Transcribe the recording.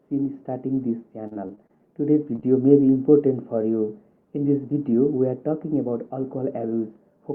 since starting this channel. Today's video may be important for you. In this video, we are talking about alcohol abuse,